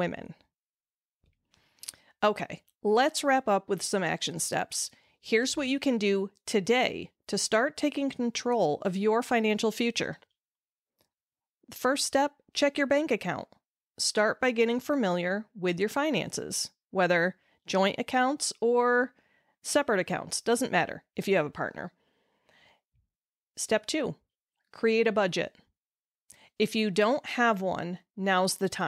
women. Okay, let's wrap up with some action steps. Here's what you can do today to start taking control of your financial future. First step check your bank account start by getting familiar with your finances, whether joint accounts or separate accounts, doesn't matter if you have a partner. Step two, create a budget. If you don't have one, now's the